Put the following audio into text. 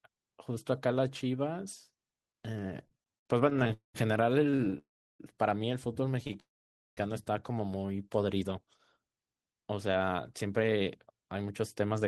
justo acá las Chivas, eh, pues bueno, en general el, para mí el fútbol mexicano está como muy podrido. O sea, siempre hay muchos temas de